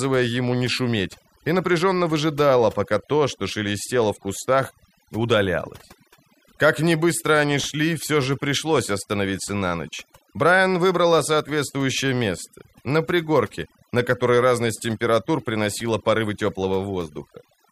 ему не шуметь, и напряженно выжидала, пока то, что шелестело в кустах, удалялось. Как ни быстро они шли, все же пришлось остановиться на ночь. Брайан выбрала соответствующее место, на пригорке, на которой разность температур приносила порывы теплого воздуха.